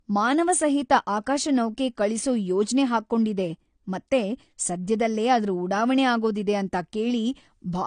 ಮಾನವಸಹಿತ ಆಕಾಶನೌಕೆ ಕಳಿಸೋ ಯೋಜ್ನೆ ಹಾಕ್ಕೊಂಡಿದೆ ಮತ್ತೆ ಸದ್ಯದಲ್ಲೇ ಅದ್ರ ಉಡಾವಣೆ ಆಗೋದಿದೆ ಅಂತ ಕೇಳಿ